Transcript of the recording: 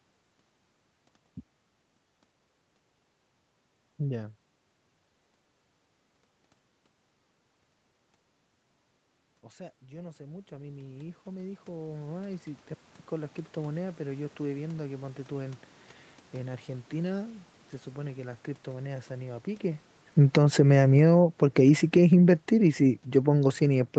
Ya. O sea, yo no sé mucho. A mí mi hijo me dijo, mamá, y si te con las criptomonedas, pero yo estuve viendo que ponte tú en, en Argentina, se supone que las criptomonedas se han ido a pique. Entonces me da miedo porque ahí sí que es invertir y si yo pongo cien y después